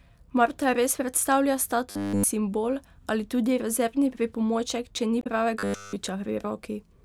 Mar ta res predstavlja statusni simbol ali tudi rezervni pripomoček, če ni pravega čopiča pri roki?